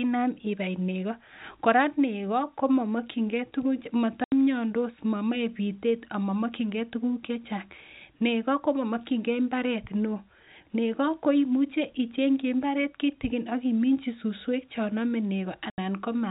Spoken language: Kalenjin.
sinaam ibaai neego koraa neego komomokyigee tuguk motomyondos momoee biitet amamokyingee tuguk chechang, neego komokyingee imbareet neoo, neego koimuche iichenkyi imbareet kitigin agimijyii susweek chon omee negoo anan